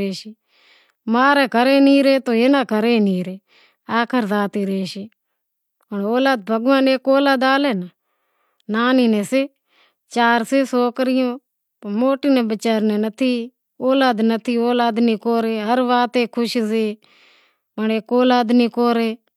رہیشے پنڑ بھگوان کو اولاد ہالے، نانہی سے چار سے سوکریوں موٹی وچاری نیں اولاد نتھی اولاد نی کور اے بیزو ہر وات نی خوش سے